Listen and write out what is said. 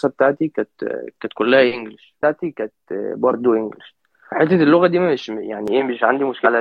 بتاعتي كانت كانت كلها انجلش بتاعتي كانت برضو انجلش فحته اللغه دي مش يعني ايه مش عندي مشكله على